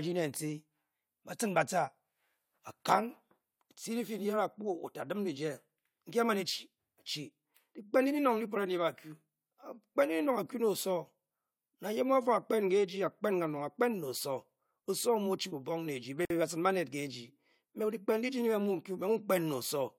kyi ne n-chi ba-cin ba'ca ba'kañ dyici a'fi nayi aa da kpu wo-tó a'dim di-jee nkyi a'ma'n e-chi a'-chi dyikpen ndyi dyikanong dyi kwere ndyi a'da kadyikpen ndyi dyinong a'ku ne osowo nang ye' mu'afu akpen kùji akpen kanong a'kpen ne osowo, osowo my'o o-chi bubong ne e-ji be bacin banet kîîjé me dyikpen ndyi ji dyi-mu ku me mu n'kpen ne osowo